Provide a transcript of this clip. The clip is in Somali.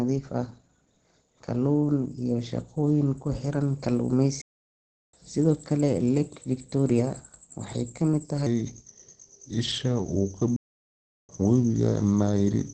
nadiif ah, kalluun, iyo shaqooyin ku xiran kalluumaysiga. Sidoo kale, Lake Victoria waxay ka mid tahay isha uu ka webiga Nile,